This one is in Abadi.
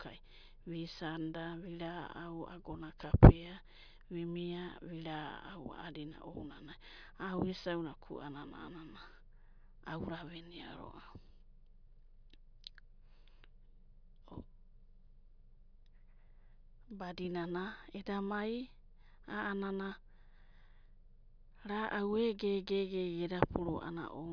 vi'isanda, vi'rau agona kapea vi'mia, vi'rau, a'adina ounanai, a'a vuisauna kuanana auravenia roava, badinana eda mai, a'anana ra'au ege, ege, ege, ege eda puru ana